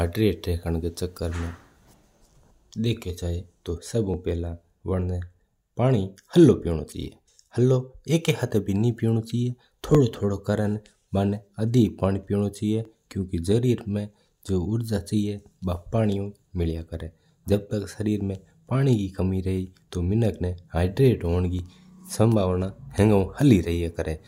हाइड्रेटेड स बचना ऊ वास्ता सभ हू पहला पानी हालो पीवणो चाइजा। एक हाथ नी पीवणो चाइजा एक एक कर थोड़ो थोड़ो करन पीवणो चाइजा। शरीर में जो ऊर्जा चाइजा बा पानी ऊ ही मिल्या करा है शरीर में पानी री कमी रेवा ला त मिनक ना सही फील कोन हुआ और बू चल्ल भी कोन सका। हाइड्रेट हुआ री हल्लि होया करा है संभावना मिनक ना पानी